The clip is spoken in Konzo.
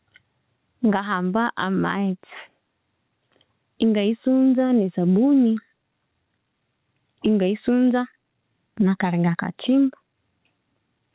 ngahamba amaghetse, ingaghisunza ne sabuni ingaghisunza nakalhinga kakimba,